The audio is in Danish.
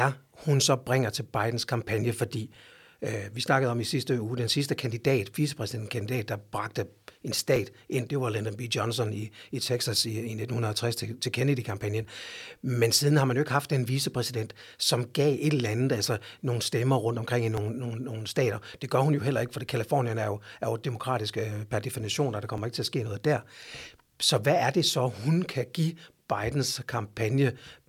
er, hun så bringer til Bidens kampagne, fordi Øh, vi snakkede om i sidste uge, den sidste kandidat, vicepræsidentkandidat, der bragte en stat ind, det var Lyndon B. Johnson i, i Texas i, i 1960 til, til Kennedy-kampagnen. Men siden har man jo ikke haft en vicepræsident, som gav et eller andet, altså nogle stemmer rundt omkring i nogle, nogle, nogle stater. Det gør hun jo heller ikke, for Kalifornien er jo, er jo demokratisk øh, per definition, og der kommer ikke til at ske noget der. Så hvad er det så, hun kan give Bidens kampagne,